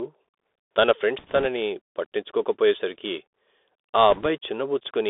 తన ఫ్రెండ్స్ తనని పట్టించుకోకపోయేసరికి ఆ అబ్బాయి చిన్నబుచ్చుకుని